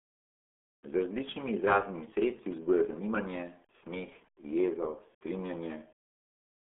Z različnimi izraznimi sredstvi vzbuja zanimanje, smeh, jezo, strinjanje ...